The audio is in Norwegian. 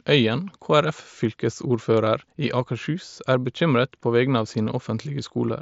Øien, KrF-fylkesordfører i Akershus, er bekymret på vegne av sine offentlige skoler.